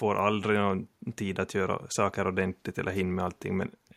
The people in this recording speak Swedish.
får aldrig någon tid att göra saker ordentligt eller hinna med allting, men,